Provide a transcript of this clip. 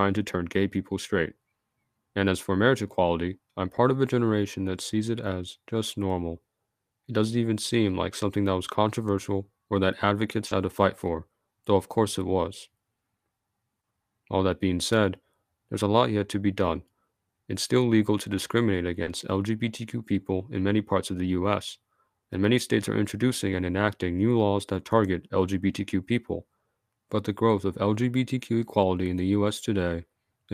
to turn gay people straight. And as for marriage equality, I'm part of a generation that sees it as just normal. It doesn't even seem like something that was controversial or that advocates had to fight for, though of course it was. All that being said, there's a lot yet to be done. It's still legal to discriminate against LGBTQ people in many parts of the US, and many states are introducing and enacting new laws that target LGBTQ people. But the growth of LGBTQ equality in the U.S. today